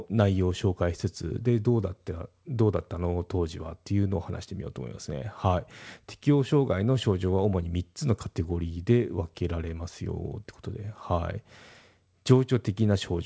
内容を紹介しつつでどうだったどうだったの当時はっていうのを話してみようと思いますね。はい、適応障害の症状は主に3つのカテゴリーで分けられますよってことで、はい、情緒的な症